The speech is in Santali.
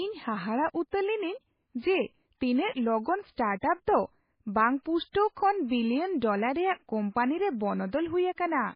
ᱤᱧ ᱦᱟᱦᱟᱲᱟᱜ ᱩᱛᱟᱹᱨ ᱞᱤᱱᱟᱹᱧ ᱡᱮ ᱛᱤᱱᱟᱹᱜ ᱞᱚᱜᱚᱱ ᱥᱴᱟᱨᱴᱟᱯ ᱫᱚ ᱵᱟᱝᱯᱩᱥᱴᱟᱹᱣ ᱠᱷᱚᱱ ᱵᱤᱞᱤᱭᱚᱱ ᱰᱚᱞᱟᱨ ᱨᱮᱭᱟᱜ ᱠᱳᱢᱯᱟᱱᱤ ᱨᱮ ᱵᱚᱱᱚᱫᱚᱞ ᱦᱩᱭ ᱟᱠᱟᱱᱟ ᱾